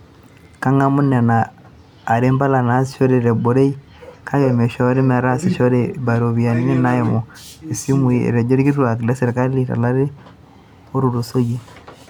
Keng'amu nena are mpala naasishore te borei, kake meishori metasishore ibaa ooropiyiani naaimu isimui, etejo ilkituak le sirkali to lari otulusoyia.